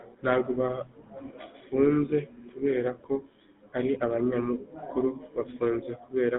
"Ntabwo bafunzwe kubera ko ari abanyamakuru, bafunzwe kubera